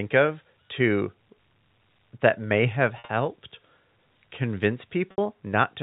think of to that may have helped convince people not to